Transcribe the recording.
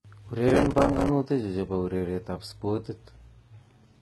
Ureren banganutik chu chebo ureretab spotit